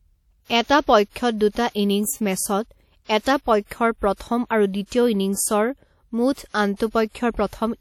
এটা পক্ষত দুটা ইনিংছ মেচত, এটা পক্ষৰ প্ৰথম আৰু দ্বিতীয় ইনিংছৰ মুঠ আনটো পক্ষৰ প্ৰথম